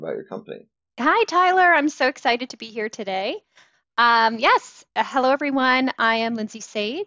about your company. Hi, Tyler. I'm so excited to be here today. Um, yes, uh, hello everyone. I am Lindsay Sage.